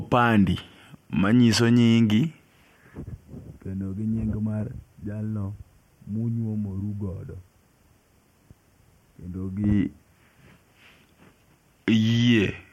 opande manyiso nyingi kendo gi nying mar jalno munyuomoru godo kendo gi giyie,